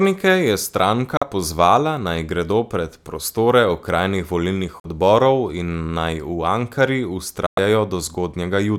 je stranka pozvala, naj gredo pred prostore okrajnih volilnih odborov in naj v Ankari vztrajajo do zgodnjega